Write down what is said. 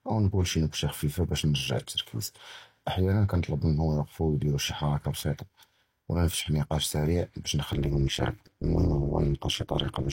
וְאוּ נִקוּל שִי נִיקְטָה חַפִיפָה בַּאש נִרְגַּע אֶל-תַּרְקִיז. אַחְיָאנָאן קִנְטַלַבּ מִנְכּוּם יִווּקְפוּ וְיְדִירוּ שִי חַרְכָּה בַּסִּيطְה, וְלָא נִפְתַּח נִקָּאש סַרִיע בַּאש נִכְלִיכּוּם יִשְׁתַאקּוּ, הַמּוּהִם הִי נִלְקַא שִי טְרִיקָה